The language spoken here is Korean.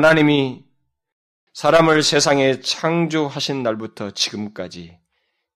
하나님이 사람을 세상에 창조하신 날부터 지금까지